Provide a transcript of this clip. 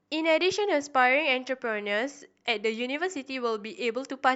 in addition aspiring entrepreneurs at the university will be able to